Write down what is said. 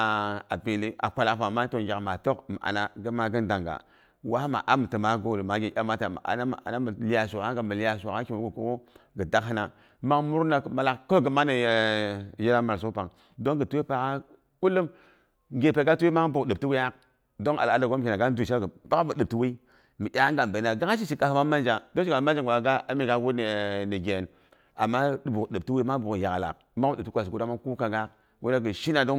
ana'a pili. A kwalaakpang ma toh ngyak ma tok mi ana, gin ma gin dangha. Waa ma'a mitima giro lyamata, mi ana mi ana milyai swaga ga mi lyai swagha, kigu ghi katgu ghi takhing mang murna kin malak kawai ghin mani e yilangmal sugpa donghi twipaagh kulum. Ngye pang ta ga twi mang ɓuuk dipti waiyaak. Don al'ada ghom kenangi ga dwi shaiyu gi bak zu diptiwui mi iyaanghaga be na. Gilak shi shinkafa mang manja, manja gwa ga amin ga wutni ghen ama buuk diptiwui mang buuk yaklak, mang diptikwas, ko langha mang kuka ghak. Gi shina 3ong